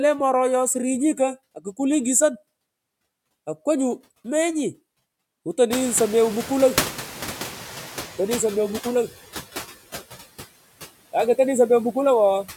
le moroye surunyi ko akulunyi kison akwoo nyu meghanyi kutonunyi somew mkulogh kutonunyi somew mkulow tae ketoninyi somew mkulow oo